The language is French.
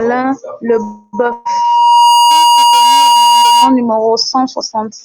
Alain Leboeuf, pour soutenir l’amendement numéro cent soixante-cinq.